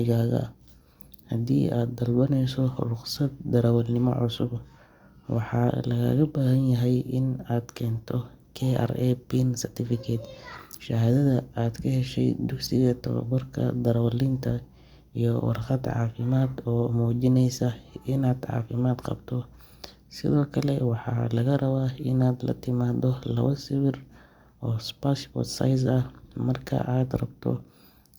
Haddii aad dalbanayso ruqsad darawalnimo cusub, waxaa lagaaga baahan yahay inaad keento KRA PIN certificate, shahaadada aad ka heshay dugsiga tababarka darawaliinta, iyo warqad caafimaad oo muujinaysa inaad caafimaad qabto. Sidoo kale waxaa lagaa rabaa inaad la timaado labo sawir oo passport size ah. Marka aad rabto